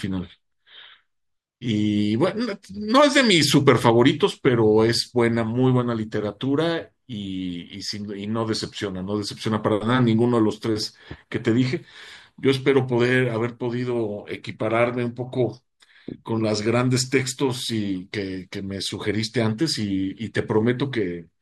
final. Y bueno, no es de mis super favoritos, pero es buena, muy buena literatura y, y, sin- y no decepciona, no decepciona para nada ninguno de los tres que te dije. Yo espero poder haber podido equipararme un poco con las grandes textos y que, que me sugeriste antes y, y te prometo que,